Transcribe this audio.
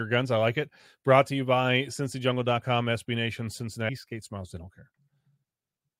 guns? I like it. Brought to you by CincyJungle.com, SB Nation, Cincinnati Eastgate Smiles Dental Care.